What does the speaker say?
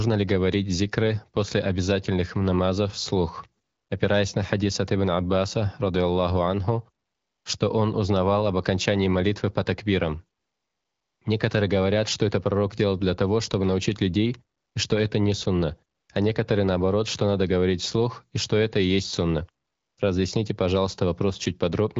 ли говорить зикры после обязательных намазов вслух? Опираясь на хадис от Ибн Аббаса, ради Аллаху Ангу, что он узнавал об окончании молитвы по такбирам. Некоторые говорят, что это пророк делал для того, чтобы научить людей, и что это не сунна, а некоторые наоборот, что надо говорить вслух, и что это и есть сунна. Разъясните, пожалуйста, вопрос чуть подробнее.